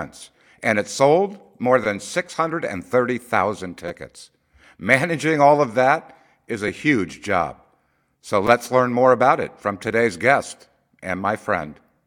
events, and it sold more than 630,000 tickets. Managing all of that is a huge job. So let's learn more about it from today's guest and my friend,